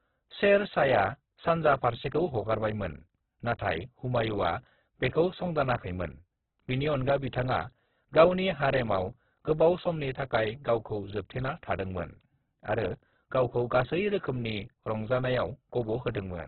"""शेर शाहया सानजा फारसेखौ हगारबायमोन, नाथाय हुमायूँआ बेखौ संदानाखैमोन: बिनि अनगा बिथाङा """"गावनि हारेमआव गोबाव समनि थाखाय गावखौ जोबथेना थादोंमोन आरो गावखौ गासै रोखोमनि रंजानायाव गब'होदोंमोन""""।"""